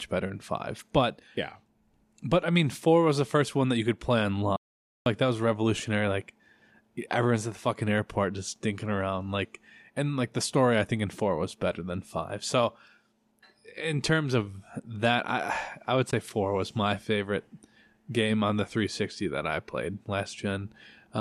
better in five. But yeah, but I mean, four was the first one that you could play online, like that was revolutionary. Like everyone's at the fucking airport just dinking around, like and like the story I think in four was better than five. So in terms of that, I I would say four was my favorite game on the 360 that I played last gen.